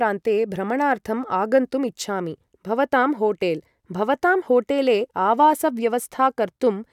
प्रान्ते भ्रमणार्थम् आगन्तुम् इच्छामि भवतां होटेल् भवतां होटेले आवासव्यवस्था कर्तुम्